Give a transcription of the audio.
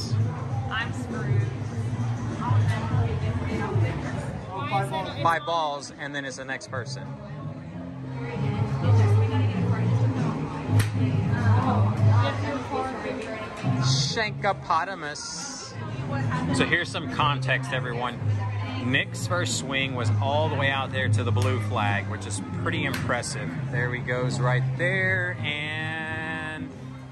I'm screwed. By oh, balls, and then it's the next person. Shankopotamus. So here's some context, everyone. Nick's first swing was all the way out there to the blue flag, which is pretty impressive. There he goes right there, and